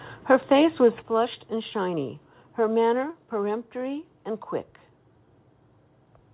Her face was flushed and shiny, her manner peremptory and quick.